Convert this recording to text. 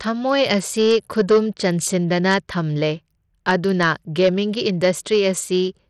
ꯊꯝꯃꯣꯏ ꯑꯁꯤ ꯈꯨꯗꯨꯝ ꯆꯟꯁꯤꯟꯗꯅ ꯊꯝꯂꯦ, ꯑꯗꯨꯅ ꯒꯦꯃꯤꯡꯒꯤ ꯏꯟꯗꯁꯇ꯭ꯔꯤ ꯑꯁꯤ